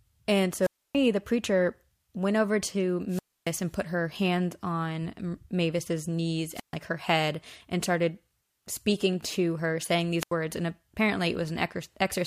And so Marie, the preacher, went over to Mavis and put her hands on Mavis's knees like her head and started speaking to her saying these words and apparently it was an